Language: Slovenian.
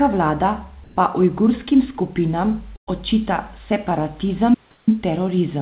vlada pa ujgurskim skupinam očita separatizem in terorizem.